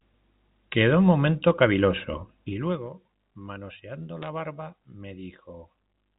quedó un momento caviloso, y luego , manoseando la barba , me dijo: